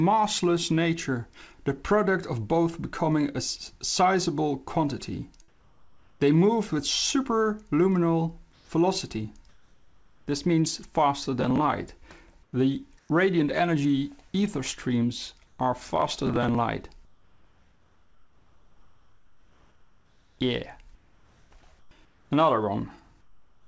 massless nature, the product of both becoming a sizable quantity. They moved with superluminal velocity. This means faster than light. The radiant energy ether streams are faster than light. Yeah. Another one.